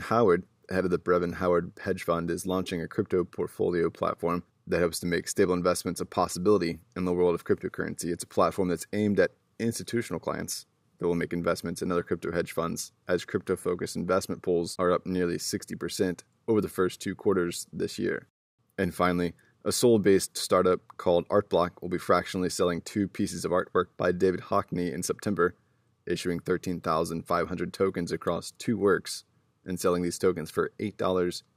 Howard, head of the Brevan Howard Hedge Fund, is launching a crypto portfolio platform that hopes to make stable investments a possibility in the world of cryptocurrency. It's a platform that's aimed at institutional clients that will make investments in other crypto hedge funds, as crypto focused investment pools are up nearly 60% over the first two quarters this year. And finally, a Seoul based startup called Artbloc will be fractionally selling two pieces of artwork by David Hockney in September, issuing 13,500 tokens across two works and selling these tokens for